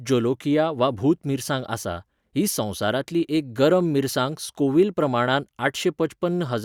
जोलोकिया वा भूत मिरसांग आसा, ही संवसारांतली एक गरम मिरसांग स्कोविल प्रमाणांत आठशे पचपन्न